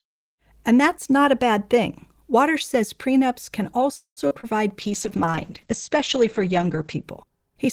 And that's not a bad thing. Waters says prenups can also provide peace of mind, especially for younger people. He